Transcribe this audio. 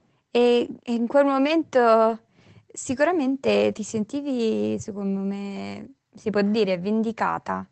Eh, e in quel momento sicuramente ti sentivi, secondo me, si può dire, vendicata,